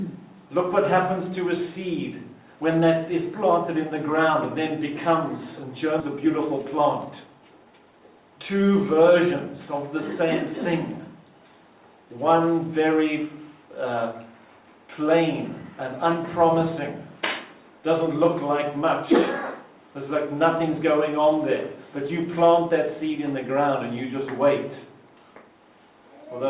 Look what happens to a seed when that is planted in the ground and then becomes and germinates a beautiful plant. Two versions of the same thing. One very uh, plain and unpromising, doesn't look like much. It's like nothing's going on there. But you plant that seed in the ground and you just wait. For